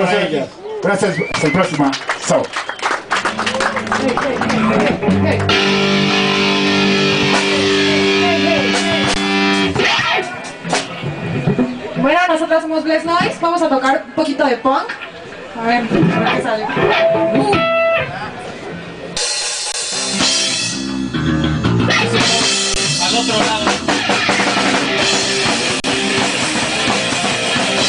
para ellas. Gracias, hasta la próxima. Chao. Bueno, nosotros somos Bless Noise, vamos a tocar un poquito de punk. A ver, a ver qué sale. al otro lado.